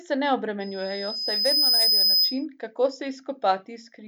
se ne obremenjujejo, saj vedno najdejo način, kako se izkopati iz